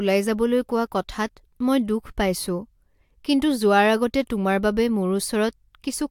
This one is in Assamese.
ওলাই যাবলৈ কোৱা কথাত মই দুখ পাইছো কিন্তু যোৱাৰ আগতে তোমাৰ বাবে মোৰ ওচৰত কিছু